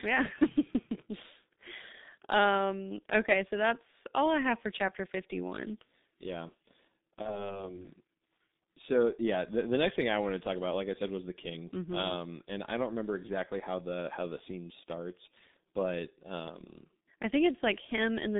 Yeah. um, okay. So that's all I have for chapter 51. Yeah. Um, so yeah, the, the next thing I wanted to talk about, like I said, was the king. Mm-hmm. Um, and I don't remember exactly how the, how the scene starts, but, um, I think it's like him and the